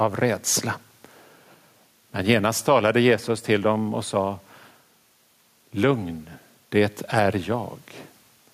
av rädsla. Men genast talade Jesus till dem och sa Lugn, det är jag.